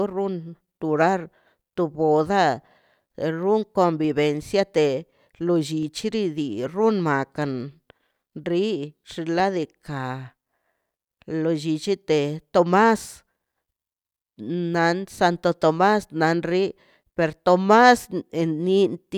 run turar to boda ron convivencia de lo llichirili run makan ri xinladika lo llichite tomás nan santo tomás nan rin per tomás en nin